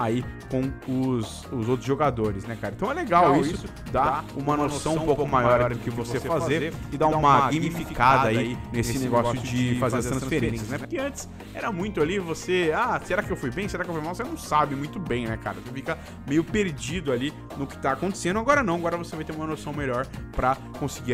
aí com os, os outros jogadores, né, cara? Então é legal isso, dá uma noção um pouco maior do que você fazer e dá uma gamificada aí nesse negócio de fazer as transferências, né? Porque antes era muito ali você, ah, será que eu fui bem? Será que eu fui mal? Você não sabe muito bem, né, cara? Você fica meio perdido ali no que está acontecendo. Agora não, agora você vai ter uma noção melhor para conseguir